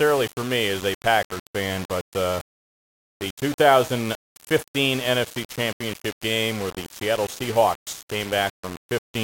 necessarily for me as a Packers fan, but uh, the 2015 NFC Championship game where the Seattle Seahawks came back from 15